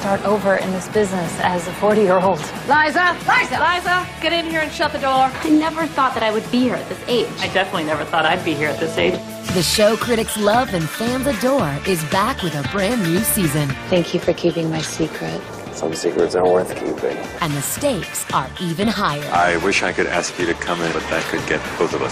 start over in this business as a 40 year old. Liza! Liza! Liza! Get in here and shut the door. I never thought that I would be here at this age. I definitely never thought I'd be here at this age. The show critics love and fans adore is back with a brand new season. Thank you for keeping my secret. Some secrets are worth keeping. And the stakes are even higher. I wish I could ask you to come in, but that could get both of us